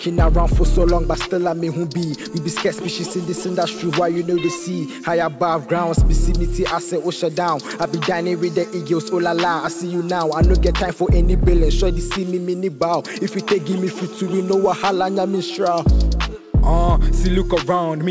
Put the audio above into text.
around for so long, but still I mean, who be. We be scared species in this industry. Why you know the sea? High above ground, specimity, I say, oh shut down. I be dining with the eagles, oh la la. I see you now. I no get time for any bitch feeling. Sure, they see me, mini bow. If you take, give me free to, you know, wahala, nya me shroud. Uh, see, look around me,